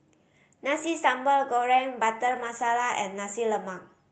Nasi Sambal Goreng Butter Masala and Nasi Lemak